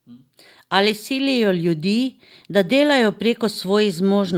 Ali silijo ljudi, da delajo preko svojih zmožnosti?